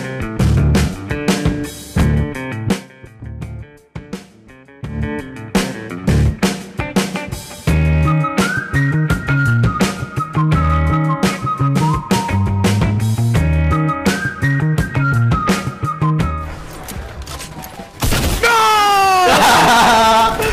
no,